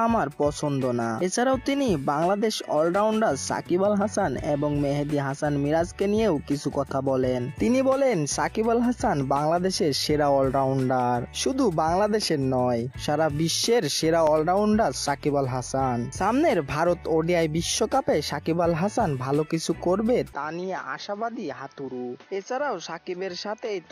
আমার পছন্দ না এছাড়াও তিনি বাংলাদেশ অলরাউন্ডার সাকিব আল হাসান এবং মেহেদি হাসান মিরাজকে নিয়েও কিছু কথা বলেন তিনি বলেন সাকিব আল হাসান বাংলাদেশের সেরা অলরাউন্ডার শুধু বাংলাদেশের নয় সারা বিশ্বের সেরা অলরাউন্ডার সাকিব আল হাসান সামনের ভারত ওডিআই বিশ্বকাপে সাকিব আল হাসান ভালো কিছু করবে তা নিয়ে আশাবাদী হাতুরু এছাড়াও সাকিবের সাথে